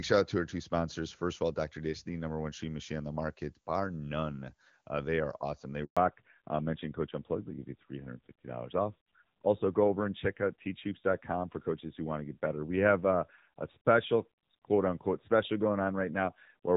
shout out to our two sponsors. First of all, Dr. Dish, the number one shoe machine on the market, bar none. Uh, they are awesome. They rock. Uh, mention Coach Unplugged. They'll give you $350 off. Also, go over and check out teachhoops.com for coaches who want to get better. We have uh, a special quote unquote special going on right now where